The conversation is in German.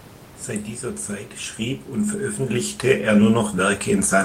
Seit dieser Zeit schrieb und veröffentlichte er nur noch Werke in seiner